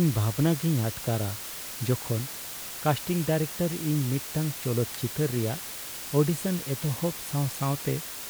ᱤᱧ ᱵᱷᱟᱵᱽᱱᱟᱜᱮᱧ ᱟᱴᱠᱟᱨᱟ ᱡᱚᱠᱷᱚᱱ ᱠᱟᱥᱴᱤᱝ ᱰᱤᱨᱮᱠᱴᱚᱨ ᱤᱧ ᱢᱤᱫᱴᱟᱝ ᱪᱚᱞᱚᱛ ᱪᱤᱛᱟᱹᱨ ᱨᱮᱭᱟᱜ ᱚᱰᱤᱥᱚᱱ ᱮᱛᱚᱦᱚᱵ ᱥᱟᱶ ᱥᱟᱶᱛᱮ